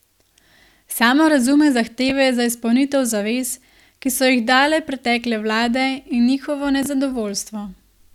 Sama razume zahteve za izpolnitev zavez, ki so jih dale pretekle vlade, in njihovo nezadovoljstvo.